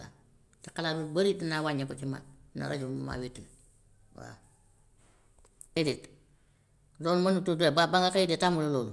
laa, te xalaat bu bari dana wàññeeku ci man ndax rajo bi mu ngi may wettali waa. Déedéet boo mënatul de ba ba nga xëy di tàmm loolu